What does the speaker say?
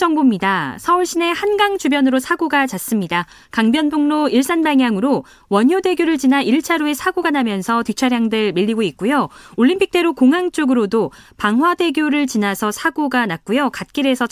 교통정보입니다. 서울 시내 한강 주변으로 사고가 잦습니다. 강변북로 일산 방향으로 원효대교를 지나 1차로에 사고가 나면서 뒷차량들 밀리고 있고요. 올림픽대로 공항 쪽으로도 방화대교를 지나서 사고가 났고요. 갓길에서